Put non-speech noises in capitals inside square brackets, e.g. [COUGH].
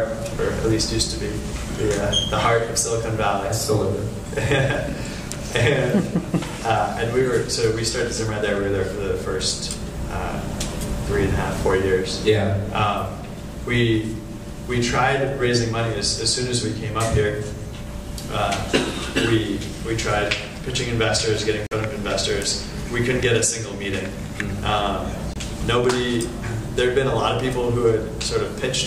or at least used to be, the, uh, the heart of Silicon Valley. Silicon. [LAUGHS] and, uh, and we were, so we started somewhere there, we were there for the first uh, three and a half, four years. Yeah. Um, we, we tried raising money as, as soon as we came up here. Uh, we, we tried pitching investors, getting in front of investors. We couldn't get a single meeting. Hmm. Um, nobody, there had been a lot of people who had sort of pitched